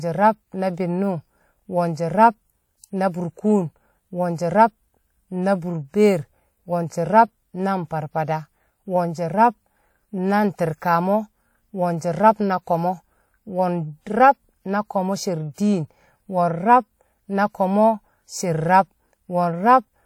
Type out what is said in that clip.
She̱ rab na bi̱nnṵng. Wo̱n She̱ rab na burkuun. Wo̱n She̱ rab na burbeer. Wo̱n She̱ rab na nFarFada. Wo̱n She̱ rab na nTi̱rkamo. Wo̱n She̱ rab na ko̱mo̱. Wo̱n rab na Ko̱mo Sher diin. Wo̱n rab na Ko̱mo̱ Sher rab. Wo̱n rab